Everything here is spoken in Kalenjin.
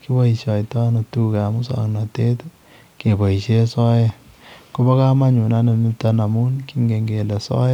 kibaishaitoi ano tuguuk ab musangnatet ii kebaisheen soet kobaa kamanut anyuun nitoonn amuun kingeen kele soet